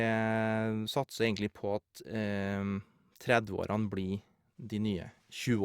satser egentlig på at trettiårene blir de nye tjueårene,